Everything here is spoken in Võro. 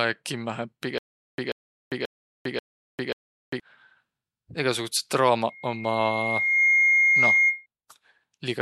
kimmähe pigem egäsugudsõq draamaq ommaq, noh, liiga